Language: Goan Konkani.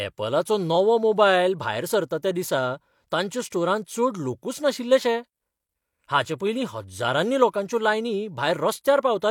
अॅपलाचो नवो मोबायल भायर सरता त्या दिसा तांच्या स्टोरांत चड लोकूच नाशिल्ले शे? हाचेपयलीं हज्जारांनी लोकांच्यो लायनी भायर रस्त्यार पावताल्यो.